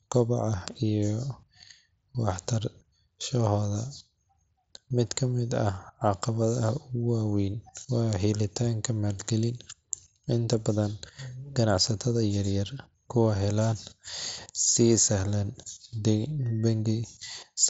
kobaca iyo waartaanshahooda. Mid ka mid ah caqabadaha ugu waaweyn waa helitaanka maalgelin. Inta badan ganacsatada yaryar kuma helaan si sahlan deyn bangi